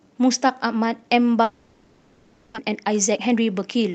Mustaq Ahmad M and Isaac Henry Burkill